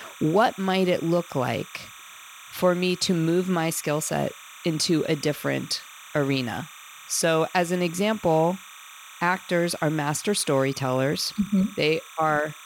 What might it look like for me to move my skill set into a different arena? So, as an example, actors are master storytellers. Mm-hmm. They are